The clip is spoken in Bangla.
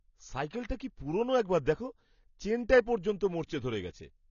সাইকেলটা কি পুরনো একবার দেখো, চেনটায় পর্যন্ত মরচে ধরে গেছে।